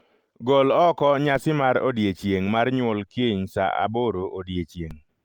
Gol oko nyasi mar odiechieng' mar nyuol kiny saa aboro odiechieng'.